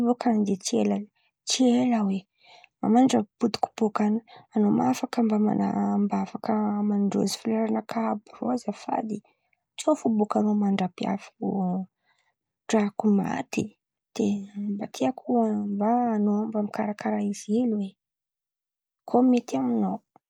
io bôka andeha tsy ela tsy ela oe. Mandrapaha-pipodiko bôka any, anao ma afaka mba mandrôzy folera nakà àby rô? Azafady, tsôa fo bôka mandrapiaviko drako maty, mba tiako mba an̈ô mba mikaràkarà izy hely oe.